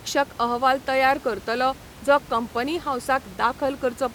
अहवाल तयार करतलो, जो कंपनी हाऊसाक दाखल करचो